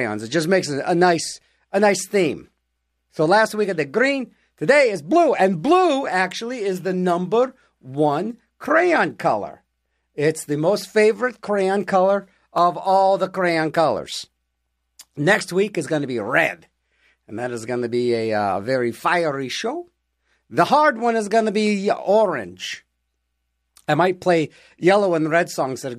crayons? It just makes a nice a nice theme. So last week at the green, today is blue. And blue actually is the number one crayon color. It's the most favorite crayon color of all the crayon colors. Next week is going to be red. And that is going to be a uh, very fiery show. The hard one is going to be orange. I might play yellow and red songs at